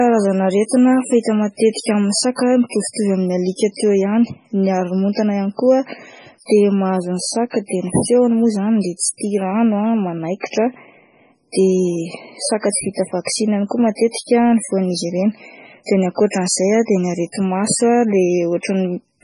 Karazana aretina fahita matetika amin'ny saka mitovitovy amin'ny alika teo ihany, ny haromontana ihany koa dia mahazo ny saka dia ny fisehony moa zany de tsy tia rano ah, manaikitra, de saka tsy vita vaksiny ihany koa matetika no voan'izy ireny, de ny akoatrin'izay de ny areti-maso le otran'ny